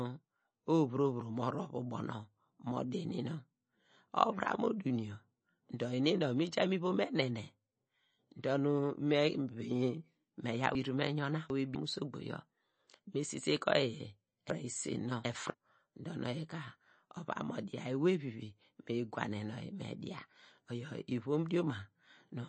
owei vire owei mo towve ubo nonw mo di inu num me jaa mu enene dor nu me vainye me yaw ebir meyona mu usogbo yor me sise ke oyin efere isen nonw dor nu oyi ka ova mo dia, ewey vi vi me yi gwane nu oyi me dia oyor ivom dioma nu